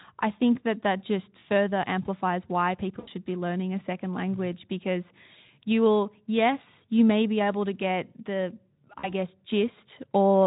I think that that just further amplifies why people should be learning a second language because you will, yes, you may be able to get the, guess, gist or